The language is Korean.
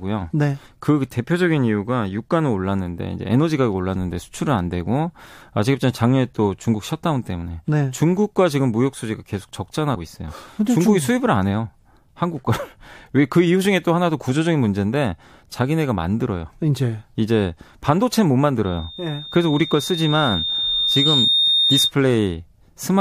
네. 그 대표적인 이유가 유가는 올랐는데 이제 에너지 가격 올랐는데 수출은 안 되고 아시겠 작년에 또 중국 셧다운 때문에 네. 중국과 지금 무역 수지가 계속 적자나고 있어요. 중국이 좀... 수입을 안 해요. 한국 걸. 왜 그 이유 중에 또 하나도 구조적인 문제인데 자기네가 만들어요. 이제 이제 반도체 못 만들어요. 네. 그래서 우리 걸 쓰지만 지금 디스플레이,